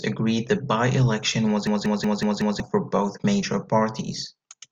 agreed the by-election was for both major parties".